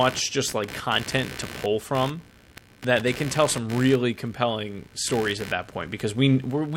much just like content to pull from that they can tell some really compelling stories at that point because we we